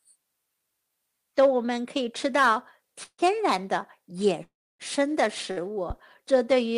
动物们可以吃到。天然的、野生的食物，这对于